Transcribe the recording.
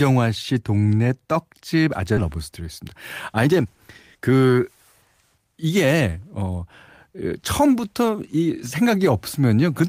이정화 씨 동네 떡집 아저씨 러브 스토리였습니다. 아 이제 그 이게 어 처음부터 이 생각이 없으면요 그